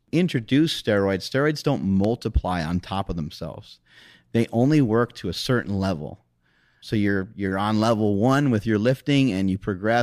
introduce steroids, steroids don't multiply on top of themselves. They only work to a certain level. So you're you're on level 1 with your lifting and you progress